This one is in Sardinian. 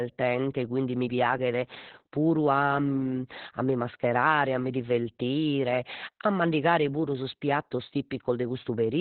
divertente quindi mi piaghet puru a a mi a mi divertire, a mandigare puru sos piattos tipicos de custu